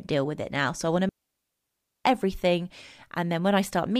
deal with it now. So I want to everything. And then when I start